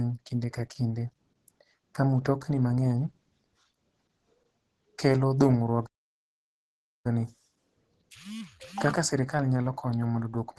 kinde ka kinde. Ka mtokni mang'eny kelo dhungruogni. Kaka sirkal nyalo konyo mondo oduok